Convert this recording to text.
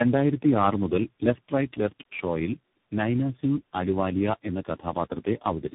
രണ്ടായിരത്തിയാറ് മുതൽ 'left right left' ഷോയിൽ നൈന സിംഗ് അലുവാലിയ എന്ന കഥാപാത്രത്തെ അവതരിപ്പിച്ചു.